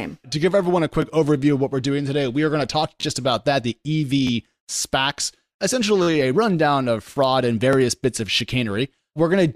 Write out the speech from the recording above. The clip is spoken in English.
game. To give everyone a quick overview of what we're doing today, we are going to talk just about that the EV SPACs, essentially a rundown of fraud and various bits of chicanery. We're going to